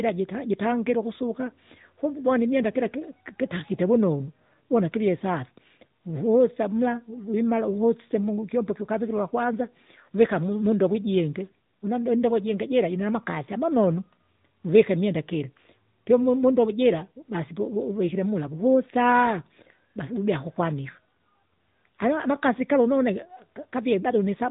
jita- jitangire ukusuka. Kumbe uboni imwenda gira gi- gitakite vunonuu, wona givie safi, uhusa mula wimala uhusise mung'u ikyombo iki ukavikire ulwakwanza uvika mu- mundovo ijingi, unamda indovo ijingi jira inamkasi amanonu, uvike imwenda gira, pyu mu- mundovo jira, vasipo u- uvikire mula vuhusa, ba kibubya kukwanika, ano amakasi gala unauneke akavie bado nisabuni